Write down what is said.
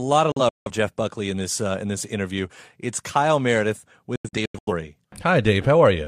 lot of love for Jeff Buckley in this uh, in this interview. It's Kyle Meredith with Dave Lory. Hi, Dave. How are you?